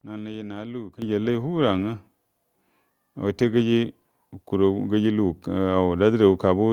nol nəjie na lugu kin jallay fungəra wate, kuragu dadəra kabugu,